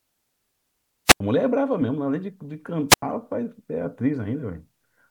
mulher é brava mesmo, além de, de cantar, ela faz, é atriz ainda, velho.